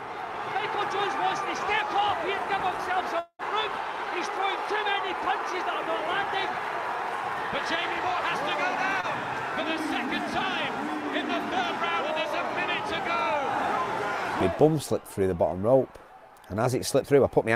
Jamie Moore has to go down for the second time in the third round, and there's a minute to go. My bum slipped through the bottom rope, and as it slipped through, I put my